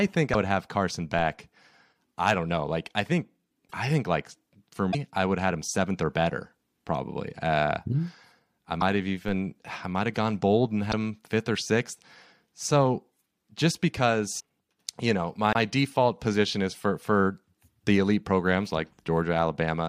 think would have Carson Beck. I don't know. Like I think, I think like for me, I would have had him seventh or better probably. Uh, mm-hmm. I might have even I might have gone bold and had him fifth or sixth. So just because you know my my default position is for for the elite programs like Georgia, Alabama.